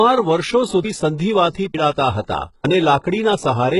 વર્ષો સુધી સંધિવાથી પીડાતા હતા, અને લાકડીના સહારે